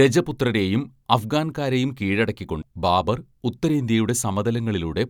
"രജപുത്രരെയും അഫ്ഗാൻകാരെയും കീഴടക്കിക്കൊണ്ട് ബാബർ ഉത്തരേന്ത്യയുടെ സമതലങ്ങളിലൂടെ